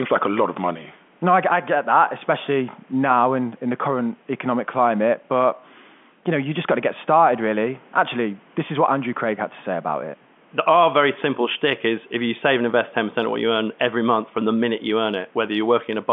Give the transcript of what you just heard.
like a lot of money. No, I, I get that, especially now in, in the current economic climate. But, you know, you just got to get started, really. Actually, this is what Andrew Craig had to say about it the our very simple shtick is if you save and invest 10% of what you earn every month from the minute you earn it, whether you're working in a bar